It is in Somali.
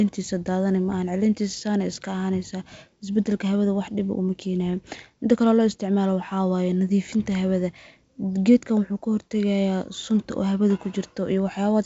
celiintiisa daadan imaan. Celiintiisa saan iska ahaynaysa isbedelka hawada wakhtiga u makiina. Inta kale oo loo isticmalaa waxaawaaya nadiifinta hawada. Geedigana wuxu ku urursan yimaado sumta hawadu ku jirto iyo waxyaabada